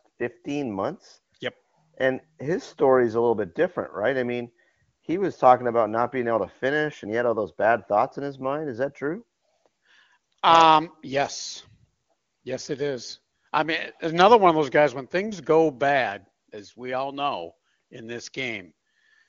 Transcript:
15 months. Yep. And his story is a little bit different, right? I mean, he was talking about not being able to finish and he had all those bad thoughts in his mind. Is that true? Um, yes. Yes, it is. I mean, another one of those guys when things go bad, as we all know in this game,